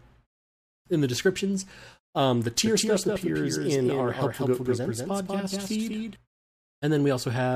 in the descriptions. Um, the tier stuff appears in our Helpful Goat Presents podcast feed. And then we also have